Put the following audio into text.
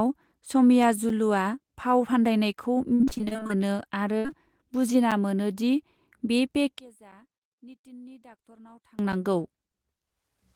स'मयाजुलुआ फाव फान्दायनायखौ मिथिनो मोनो आरो बुजिना मोनो दि बे पेकेजआ नितिननि डाक्टरनाव थानांगौ।